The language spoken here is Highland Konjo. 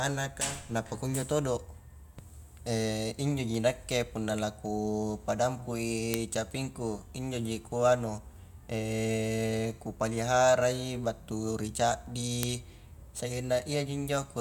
napakunjo todo injoji nakke punna la kupadampu i capingku, injoji kuanu kupaliharai battu ri caddi, sagenna iyaji injo